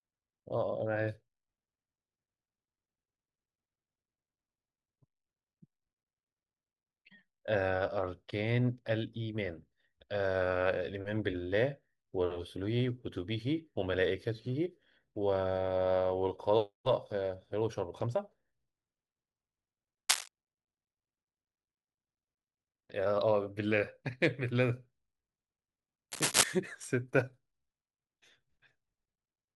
اه انا آه، أركان الإيمان آه، الإيمان بالله ورسله وكتبه وملائكته و... والقضاء خير وشر خمسة آه آه، بالله بالله ستة